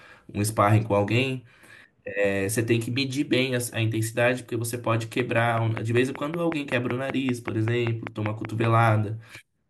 um sparring com alguém, é, Você tem que medir bem a, a intensidade, porque você pode quebrar. um- De vez em quando alguém quebra o nariz, por exemplo, toma uma cotovelada.